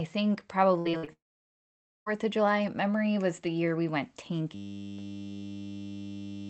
think probably like the 4th of July memory was the year we went tanking